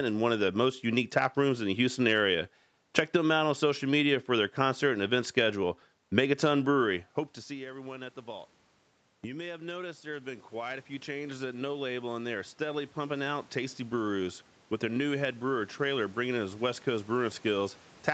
in one of the most unique tap rooms in the Houston area. Check them out on social media for their concert and event schedule. Megaton Brewery. Hope to see everyone at the vault. You may have noticed there have been quite a few changes at No Label, and they are steadily pumping out tasty brews. With their new head brewer trailer bringing in his West Coast brewing skills, taps have